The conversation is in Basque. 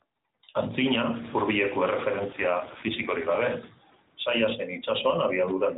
Antzina, hurbileko erreferentzia fisikorik gabe, zaila zen itsasoan abiadura